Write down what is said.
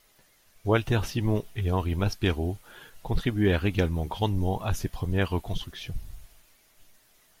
Walter Simon et Henri Maspero contribuèrent également grandement à ces premières reconstructions.